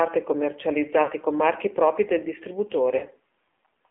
parte commercializzati con marchi propri del distributore.